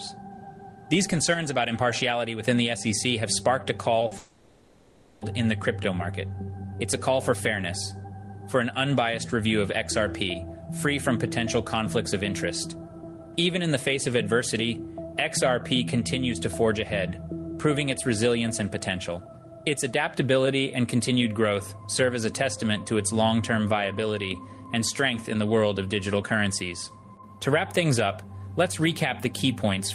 These concerns about impartiality within the SEC have sparked a call for field in the crypto market. It's a call for fairness, for an unbiased review of XRP, free from potential conflicts of interest. Even in the face of adversity, XRP continues to forge ahead, proving its resilience and potential. Its adaptability and continued growth serve as a testament to its long-term viability and strength in the world of digital currencies. To wrap things up, let's recap the key points